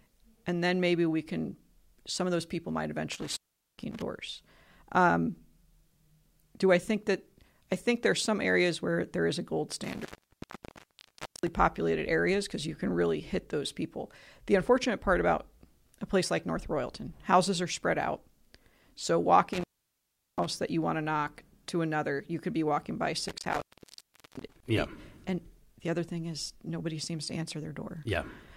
And then maybe we can, some of those people might eventually doors. Um, do I think that? I think there's some areas where there is a gold standard populated areas, because you can really hit those people. The unfortunate part about a place like North Royalton, houses are spread out. So walking that you want to knock to another. You could be walking by six yeah, and the other thing is nobody seems to answer their door. Yeah.